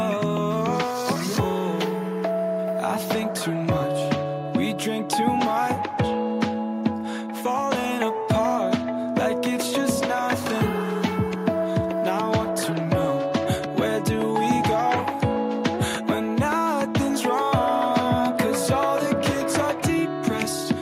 Whoa, oh, I think too much We drink too much Falling